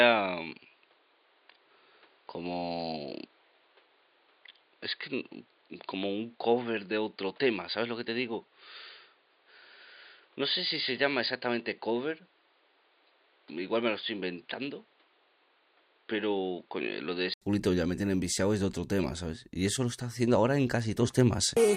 sea mm, como... Es que mm, como un cover de otro tema, ¿sabes lo que te digo? No sé si se llama exactamente cover, igual me lo estoy inventando, pero lo de ese culito ya me tiene viciado es de otro tema, ¿sabes? Y eso lo está haciendo ahora en casi todos temas.